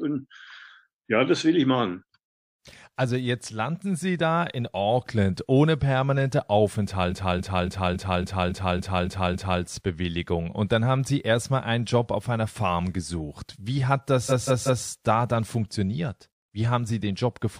und ja, das will ich machen. Also jetzt landen Sie da in Auckland ohne permanente Aufenthaltsbewilligung und dann haben Sie erstmal einen Job auf einer Farm gesucht. Wie hat das da dann funktioniert? Wie haben Sie den Job